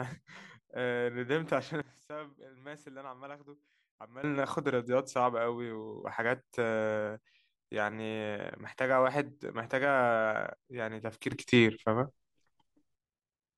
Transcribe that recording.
آه، ندمت عشان بسبب الماس اللي انا عمال اخده عمال ناخد رياضيات صعبة قوي وحاجات آه، يعني محتاجة واحد محتاجة يعني تفكير كتير فاهمة